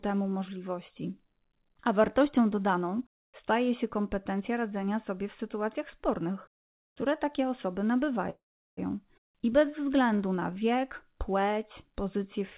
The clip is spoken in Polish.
temu możliwości. A wartością dodaną staje się kompetencja radzenia sobie w sytuacjach spornych, które takie osoby nabywają. I bez względu na wiek, płeć, pozycję w